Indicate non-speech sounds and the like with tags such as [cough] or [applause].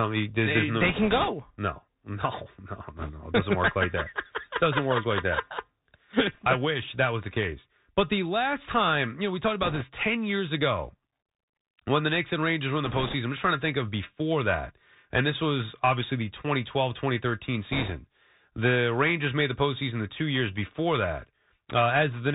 come. there's, they, there's no, they can go. No, [laughs] No, no, no, no. It doesn't work like that. Doesn't work like that. [laughs] I wish that was the case. But the last time, you know, we talked about this 10 years ago when the Knicks and Rangers won the postseason. I'm just trying to think of before that. And this was obviously the 2012 2013 season. The Rangers made the postseason the two years before that, uh, as the